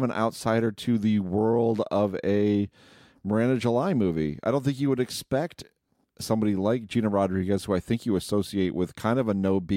an outsider to the world of a Miranda July movie. I don't think you would expect somebody like Gina Rodriguez, who I think you associate with kind of a no